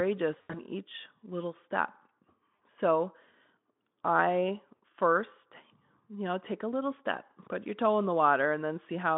courageous on each little step. So I first, you know, take a little step, put your toe in the water and then see how